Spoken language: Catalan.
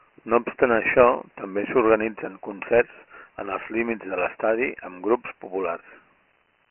No obstant això, també s'organitzen concerts en els límits de l'estadi amb grups populars.